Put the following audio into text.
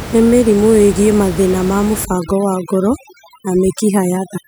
Nĩ mĩrimũ ĩgiĩ mathĩna ma mũbango wa ngoro na mĩkiha ya